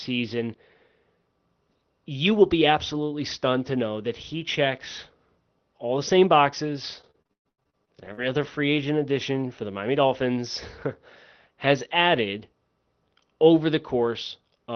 season you will be absolutely stunned to know that he checks all the same boxes that every other free agent addition for the Miami Dolphins has added over the course